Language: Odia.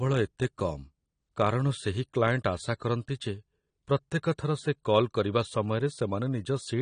ଏତେ କମ୍ କାରଣ ସେହି କ୍ଲାଏଣ୍ଟ ଆଶା କରନ୍ତି ଯେ ପ୍ରତ୍ୟେକ ଥର ସେ କଲ୍ କରିବା ସମୟରେ ସେମାନେ ନିଜ